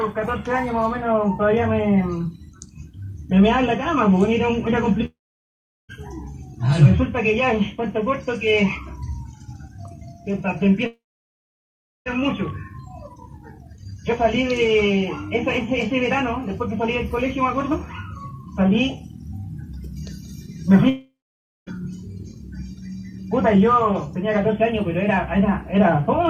los 14 años más o menos todavía me, me en la cama, porque era, complicado. Resulta que ya, es cuanto corto, que, que te empiezo mucho. Yo salí de ese verano, después que salí del colegio, me acuerdo, salí me fui Puta, yo tenía 14 años, pero era, era, era